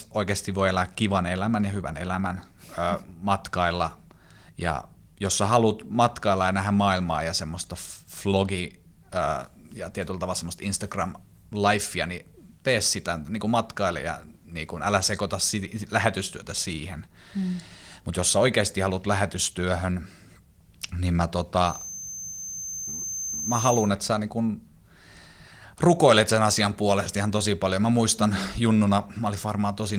oikeasti voi elää kivan elämän ja hyvän elämän ö, matkailla. Ja jos sä haluat matkailla ja nähdä maailmaa ja semmoista vlogi ö, ja tietyllä tavalla semmoista Instagram-lifea, niin tee sitä niin matkaile matkailija, niin älä sekoita si- lähetystyötä siihen. Mm. Mutta jos sä oikeasti haluat lähetystyöhön, niin mä tota, mä haluan, että sä niin kun rukoilet sen asian puolesta ihan tosi paljon. Mä muistan junnuna, mä olin varmaan tosi,